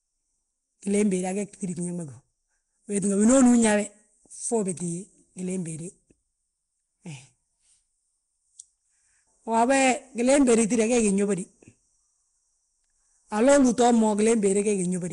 gilee béede a gee gtidi biñaŋ ma gíw. Wee tínga winooni unyaawe fo uméti gilee béede he. Waabo we gilee béedi tídi gee gi nyóbodi, haloolu utoo mo gilee béede gee gi nyóbodi.